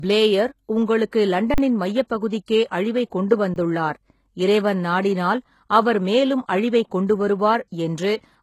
"player உங்களுக்கு லண்டனின் மையப் பகுதிக்கே அழிவைக் கொண்டுவந்துள்ளார், இறைவன் நாடினால் அவர் மேலும் அழிவைக் கொண்டுவருவார்" என்று